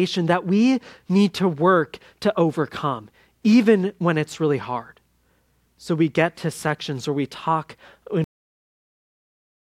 that we need to work to overcome, even when it's really hard. So we get to sections where we talk and